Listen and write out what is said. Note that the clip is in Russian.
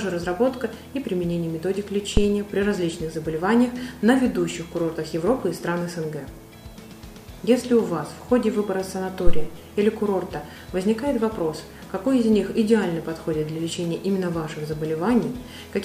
разработка и применение методик лечения при различных заболеваниях на ведущих курортах Европы и стран СНГ. Если у вас в ходе выбора санатория или курорта возникает вопрос, какой из них идеально подходит для лечения именно ваших заболеваний, какие